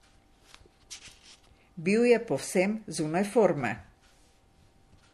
Bil je povsem zunaj forme.